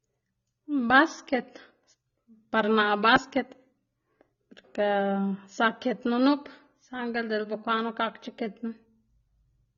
Basquet par naꞌ basquet ga zak kitnu nup saꞌngl dela bukwaꞌnu gakche kitnu.